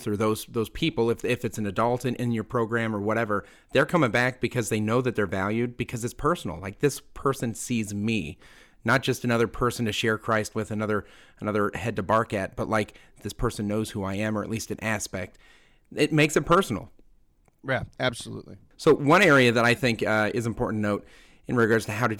or those those people, if, if it's an adult in, in your program or whatever, they're coming back because they know that they're valued because it's personal. Like this person sees me, not just another person to share Christ with, another another head to bark at, but like this person knows who I am, or at least an aspect. It makes it personal. Yeah, absolutely. So one area that I think uh, is important to note in regards to how to